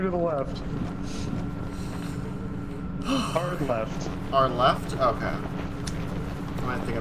to the left. Hard left. Our left? Okay. I might think I